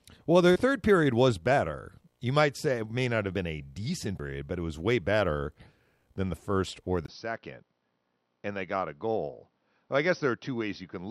Well, their third period was better you might say it may not have been a decent period, but it was way better than the first or the second. And they got a goal. Well, I guess there are two ways you can